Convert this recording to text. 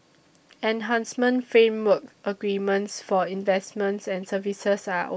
enhancement framework agreements for investments and services are